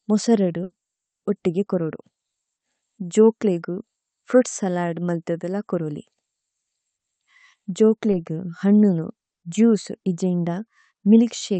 മോസരേദു, ഓത്തേഗി കോരുദു। ജോഅകുലേഗു ഫ്രുഇത്സലദു മല്തേദുല കോരുലി। ജോഅകുലേഗു ഹന്നുനു ജുഇചേ, ഇജേന്ദ, മില്ക്ശകേ,